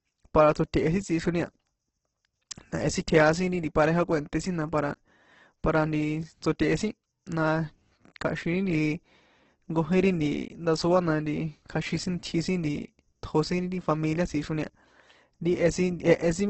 para tsoṭehe sin tsixro a na jehe sin tjea sin ri nti pareja kue̱nté sin na para tsoṭehe sin na kja̱xin ri nti jkonjín ri nti ndasoa na kja̱xin tji sin tjo si ri familia tsixroni a ri e sin jehe sin